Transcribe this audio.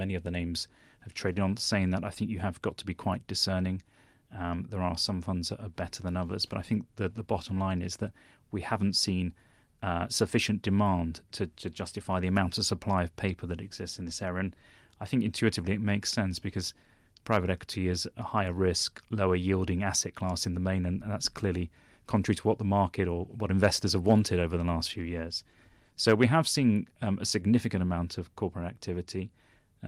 many of the names have traded on. Saying that, I think you have got to be quite discerning. Um, there are some funds that are better than others, but I think that the bottom line is that we haven't seen uh, sufficient demand to, to justify the amount of supply of paper that exists in this area. And I think intuitively it makes sense because private equity is a higher risk, lower yielding asset class in the main, and that's clearly contrary to what the market or what investors have wanted over the last few years. So we have seen um, a significant amount of corporate activity,